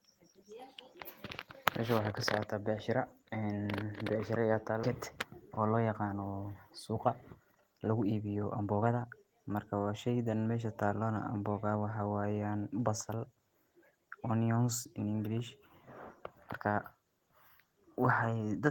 Halkan waxaa kasocda becshira ee becshira aya tala market oo loyaqano suqa lagu ibiyo anbahodha, marka sheygan mesha talana maxaa waye basal onions in English waxee